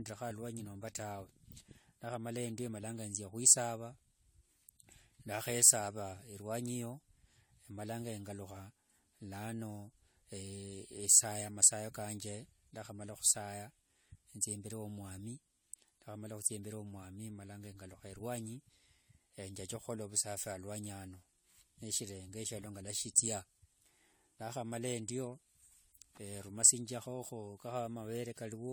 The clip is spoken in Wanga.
achenderekho ruanyi nomba tawe, ndakhamala endio malanga ninzia khwisava, ndakhesava eruanyi eyo emalanga nengalukha lano essaya masayo kanje, ndakhamala khusaya ninzia imberi wa mwami, ndakhamala khuthia imberi womwami emalanga njache khukhola vusafi aluanyi ano, neshirenga shialo ngilua shithia, ndakhamala endio erumanisiangakho kakhavanga mavere kario,